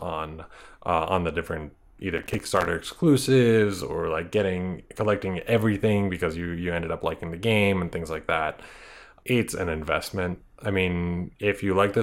on uh, on the different either kickstarter exclusives or like getting collecting everything because you you ended up liking the game and things like that it's an investment i mean if you like this